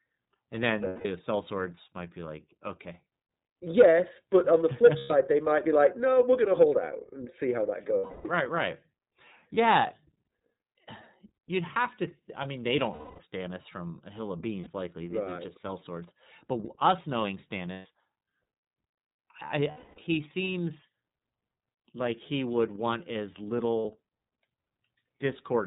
And then but, sellswords might be like, okay, Yes, but on the flip side, they might be like, no, we're going to hold out and see how that goes. right, right. Yeah. You'd have to. Th- I mean, they don't Stannis from a hill of beans, likely. These right. are just sellswords. But us knowing Stannis, I, he seems like he would want as little discord